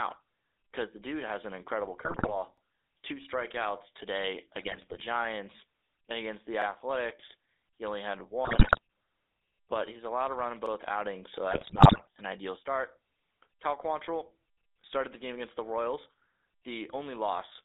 out. Because the dude has an incredible curveball, two strikeouts today against the Giants against the Athletics, he only had one, but he's allowed to run in both outings, so that's not an ideal start. Cal Quantrill started the game against the Royals, the only loss